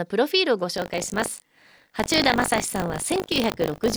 プロフィールをご紹介します八浦正史さんは1964